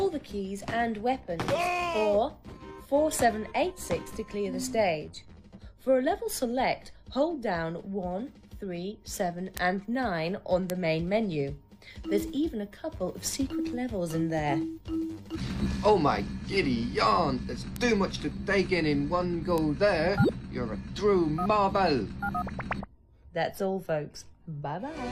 the keys and weapons, or 4786 to clear the stage. For a level select, hold down 1, 3, 7 and 9 on the main menu. There's even a couple of secret levels in there. Oh my giddy yarn, there's too much to take in in one go there. You're a true marvel. That's all folks. Bye bye.